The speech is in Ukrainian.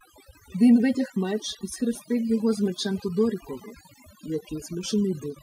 Він витяг меч і схрестив його з Мечем Тодоріковим, який змушений був